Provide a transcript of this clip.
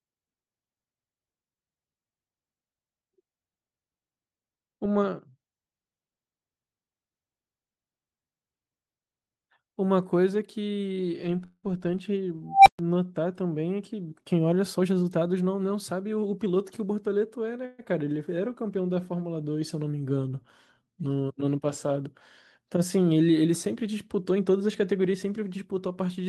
Uma, Uma coisa que é importante notar também é que quem olha só os resultados não, não sabe o, o piloto que o Bortoleto é, né, cara? Ele era o campeão da Fórmula 2, se eu não me engano, no ano passado. Então, assim, ele, ele sempre disputou em todas as categorias, sempre disputou a parte de